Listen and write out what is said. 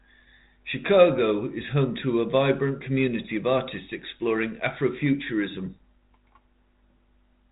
Chicago is home to a vibrant community of artists exploring Afrofuturism.